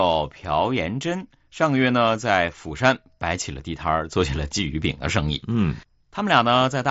友朴延珍上个月呢，在釜山摆起了地摊儿，做起了鲫鱼饼的生意。嗯，他们俩呢，在大